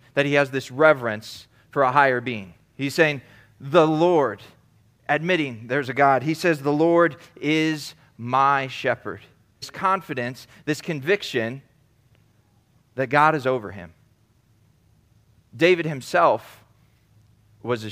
that he has this reverence for a higher being. He's saying, "The Lord," admitting there's a God. He says, "The Lord is my shepherd." this confidence, this conviction that God is over him. David himself was a